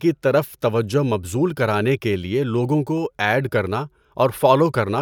کی طرف توجہ مبذول کرانے کے لیے لوگوں کو 'ایڈ' کرنا اور 'فالو' کرنا